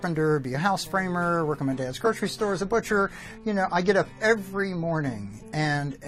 carpenter, be a house framer, work in my dad's grocery store as a butcher. You know, I get up every morning and